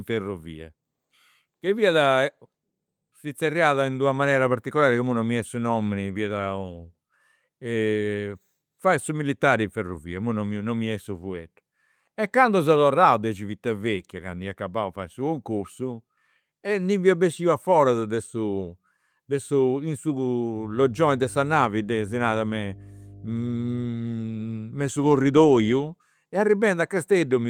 ferrovia. E fiat si zerriat in d'una manera particolari chi imui non mi 'essit su nomini, fiat unu. Fai su militari in ferrovia, imui non mi non mi 'ssit su fueddu. E candu seu torrau de Civitavecchia, ia acabau de fai su cuncursu, e ndi fiat bessiu a foras de su de su in su logioni de sa navi, tesinarada, me in su corridoiu e arribendu a Casteddu mi